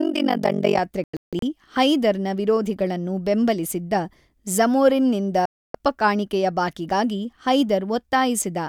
ಹಿಂದಿನ ದಂಡಯಾತ್ರೆಗಳಲ್ಲಿ ಹೈದರ್‌ನ ವಿರೋಧಿಗಳನ್ನು ಬೆಂಬಲಿಸಿದ್ದ ಝಮೊರಿನ್‌ನಿಂದ ಕಪ್ಪ ಕಾಣಿಕೆಯ ಬಾಕಿಗಾಗಿ ಹೈದರ್ ಒತ್ತಾಯಿಸಿದ.